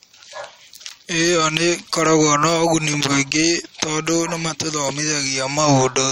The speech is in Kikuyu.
Ĩyo nĩ ĩkoragwo na ũguni mũingĩ tondũ nĩ matũthomithagia maũndũ